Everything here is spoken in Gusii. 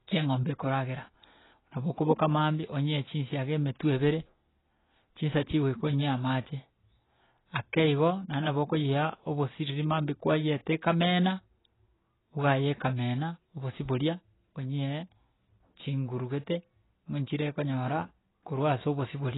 kia eng'ombe ekoragera, nabo okoboka mambia onyee chinsiaga emetwe ebere, chinsa chigoika onyie amache, ake igo naende nabo okoyea obosie riria mambia kwayeete ekamena, bwayee ekamena obosi boria onyie chinguru gete ngonchire konyora, korwa ase obosi boria,